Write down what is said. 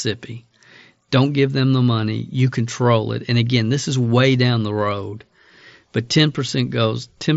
Mississippi. Don't give them the money. You control it. And again, this is way down the road, but 10% goes